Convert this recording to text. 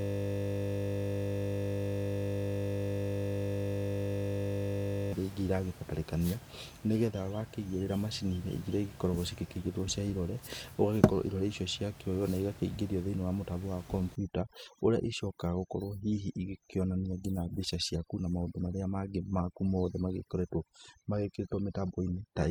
wega iria ingĩ iragĩbatarĩkania nĩgetha wakĩigĩrĩra macini-inĩ iria igĩkoragwo cia kũigĩrĩra cia irore, gũgagĩkorwo irore icio ciakĩoywo na ciaingĩrio thĩinĩ wa mũtambo wa kompyuta, ũrĩa ikoragwo hihi ikĩonania nginya mbica ciaku, na maũndũ marĩa mangĩ maku magĩkoretwo mekĩrĩtwo mĩtambo-inĩ ta